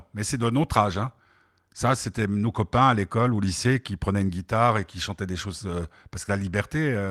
Mais c'est d'un autre âge. Hein. Ça, c'était nos copains à l'école ou au lycée qui prenaient une guitare et qui chantaient des choses. Euh, parce que la liberté, euh,